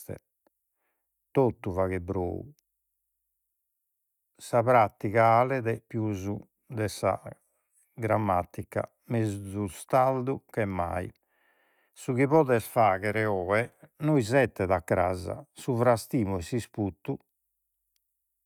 totu faghet brou. Sa pratiga alet grammatica tardu che mai. Su chi podes fagher oe no isettet a cras. Su frastimu est s'isputu